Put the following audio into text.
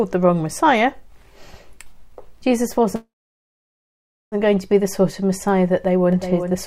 The Wrong Messiah, Jesus wasn't going to be the sort of Messiah that they wanted, the sort of king that they